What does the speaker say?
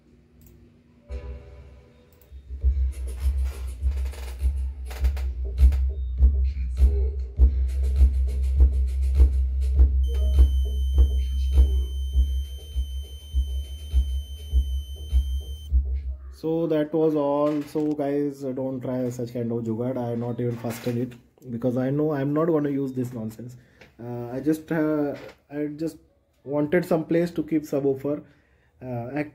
so that was all so guys don't try such kind of jugad i not even fastened it because i know i'm not going to use this nonsense uh, i just uh, i just wanted some place to keep subwoofer uh,